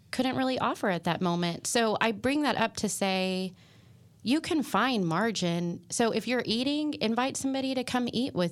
couldn't really offer at that moment. So I bring that up to say you can find margin. So if you're eating, invite somebody to come eat with